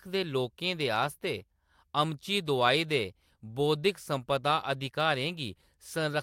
दे लोकें दे आस्तै अमची दोआई दे बौद्धिक संपदा अधिकारें गी संरक्षत